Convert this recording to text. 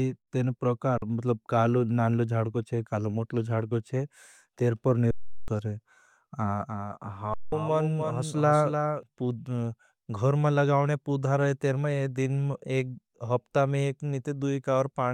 तेरा प्रकार, मतलब कालो नानलो जाड़को चे। कालो मोटलो जाड़को चे, तेर पर करें। हामु मन हसला गहर में लगावने पूधा रहे, तेर में एक हफ़ता में एक निते दुई कावर पानी